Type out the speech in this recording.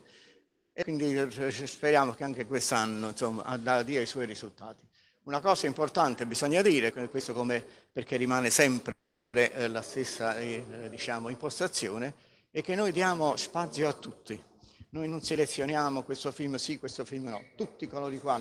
e quindi speriamo che anche quest'anno insomma, dia i suoi risultati. Una cosa importante bisogna dire, questo come, perché rimane sempre eh, la stessa eh, diciamo, impostazione, è che noi diamo spazio a tutti. Noi non selezioniamo questo film sì, questo film no. Tutti coloro i quali